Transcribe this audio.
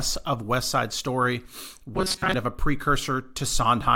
of West Side Story was kind of a precursor to Sondheim